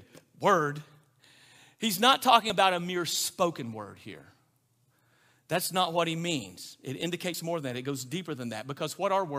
Word. He's not talking about a mere spoken word here. That's not what he means. It indicates more than that, it goes deeper than that, because what are